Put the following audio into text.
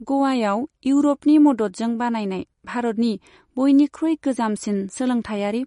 ग'वायाव इउर'पनि मददजों बानायनाय भारतनि बयनिख्रुइ गोजामसिन सोलोंथाइयारि